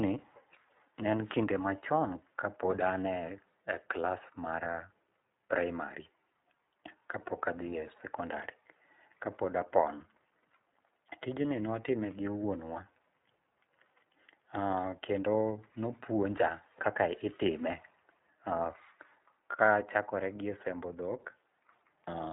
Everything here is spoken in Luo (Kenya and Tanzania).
ne en kinde machon kapod an e klas mar primary, kapok adhi e sekondari kapod apon. Tijni ne watime gi wuon wa, aah kendo nopuonja kaka itime, aah, kachakore gi e sembo dhok,